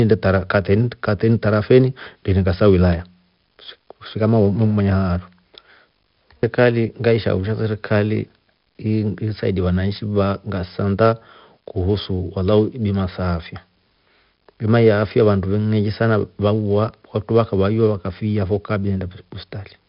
iinde kateni- kateni, tarafeni iinda sawilaya. sijui kamaumeng'manya haatro. serekeli ngaishauri serikali isadie vananshi va ngasi sa nnda kuhusu walau bima sa afya, bima ya afya vanduu veenyengi sana vauwa vandu vakawaiywa wakafiia fo kaa bila iinda bustali.